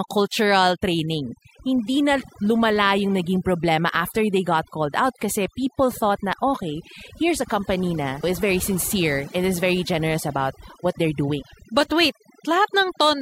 cultural training. Hindi na lumala yung naging problema after they got called out kasi people thought na, okay, here's a company na is very sincere and is very generous about what they're doing. But wait, lahat ng to